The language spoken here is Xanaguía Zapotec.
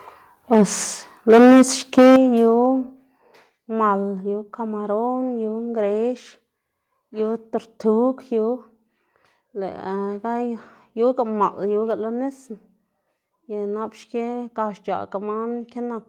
bos lo nis xki yu mal, yu kamaron, yu ngwrex, yu tortug yu, lëꞌ ga yuga maꞌl yuga lo nisna, y nap xki ga xc̲h̲aꞌga man ki nak